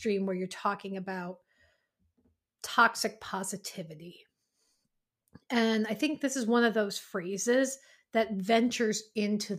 extreme where you're talking about toxic positivity and i think this is one of those phrases that ventures into